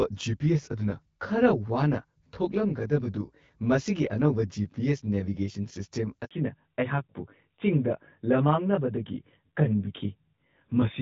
GPS ꯑꯗꯨꯅ ꯈꯔ ꯋꯥꯅ ꯊꯣꯛꯂꯝꯒꯗꯕꯗꯨ ꯃꯁꯤꯒꯤ ꯑꯅꯧꯕ G. P. S. Navigation system ꯑꯁꯤꯅ ꯑꯩꯍꯥꯛꯄꯨ ꯆꯤꯡꯗ ꯂꯝꯃꯥꯡꯅꯕꯗꯒꯤ ꯀꯟꯕꯤꯈꯤ ꯫ ꯃꯁꯤ